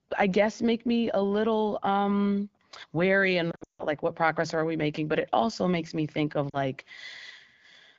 I guess, make me a little um, wary and about like what progress are we making. But it also makes me think of like